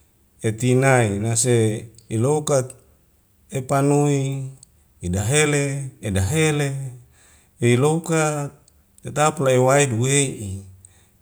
etinae nase iloka epanoi idahele edahele ilouka tetap laiwai duwe'i